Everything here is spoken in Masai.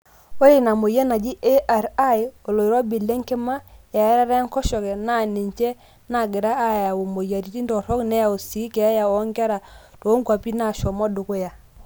ore ina mweyian naji ARI, oloirobi le nkima, earata enkoshoke naa ninje naagira aaya mweyiaritin torok neyau sii keeya oonkera toonkuapi naashomo dukuya